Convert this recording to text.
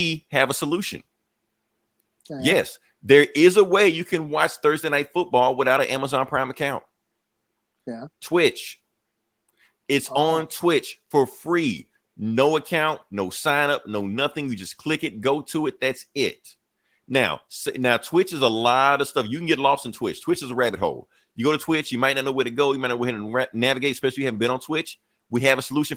We have a solution. Right. Yes, there is a way you can watch Thursday night football without an Amazon Prime account. Yeah. Twitch. It's oh. on Twitch for free. No account, no sign up, no nothing. You just click it, go to it. That's it. Now, now Twitch is a lot of stuff. You can get lost in Twitch. Twitch is a rabbit hole. You go to Twitch, you might not know where to go. You might not know where to navigate, especially if you haven't been on Twitch. We have a solution